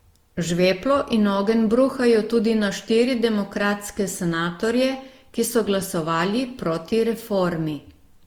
Žveplo in ogenj bruhajo tudi na štiri demokratske senatorje, ki so glasovali proti reformi.